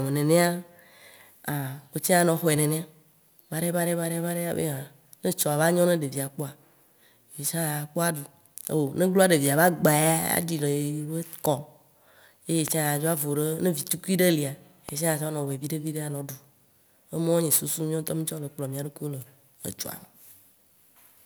nenea, anh wò tsã axɔe nenea, baɖɛ, baɖɛ, baɖɛ abe anh ne tsɔa eva nyo na ɖevia kpoa ye tsã ye akpɔ aɖu, ohh neglo ɖevia be agba ya, aɖi le ye be kɔ, ye yetsã ye adzo avo ɖe, ne vitukui ɖe lia, ye tsã ye adzo nɔ wɔe viɖe viɖe anɔ ɖu. Emɔwo nye susu nyuietɔa mì tsɔ le kplɔ mìa ɖokuiwo le dua me.